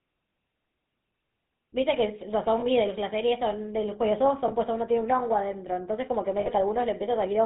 Viste que s- los zombies de la serie son del juego son, pues uno tiene un hongo adentro, entonces como que medio que a algunos le empieza a salir